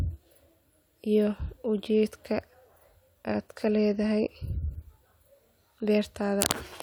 iyo ujeedka aad ka leedahay beertaada.